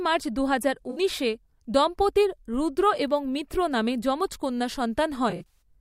মাৰ্চ দুহাজার উনিশে দম্পতির রুদ্র এবং মিত্র নামে যমজ কন্যা সন্তান হয়।